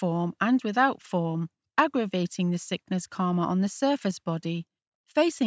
form and without form, aggravating the sickness karma on the surface body. Facing